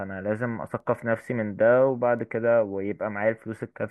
فأنا لازم أثقف نفسي من ده وبعد كده ويبقى معايا الفلوس الكافية